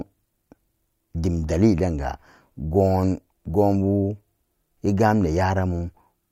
dani dalili den ga gon gonbu igam nenya ran